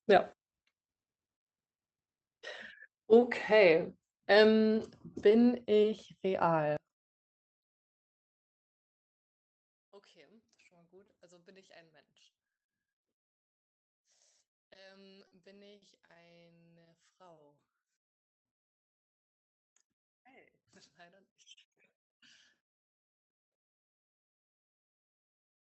Ja. Okay. Ähm, bin ich real? Okay, das ist schon mal gut. Also bin ich ein Mensch? Ähm, bin ich eine Frau? Hey. Leider nicht.